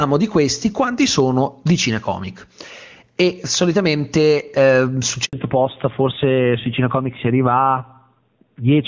di questi quanti sono di cinecomic e solitamente eh, su 100 post forse sui cinecomic si arriva a 10,